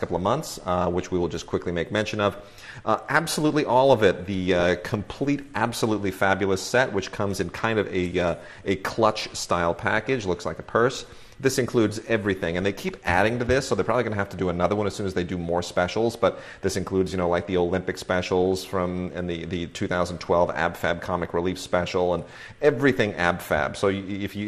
couple of months, uh, which we will just quickly make mention of. Uh, absolutely all of it. The uh, complete, absolutely fabulous set, which comes in kind of a a clutch style package, looks like a purse. This includes everything, and they keep adding to this, so they're probably going to have to do another one as soon as they do more specials. But this includes, you know, like the Olympic specials from and the, the 2012 AbFab Comic Relief special, and everything AbFab. So if you